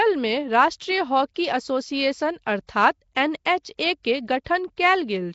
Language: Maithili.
राष्ट्रीय हॉकी एसोसिएशन अर्थात एनएचए के गठन कयल गेल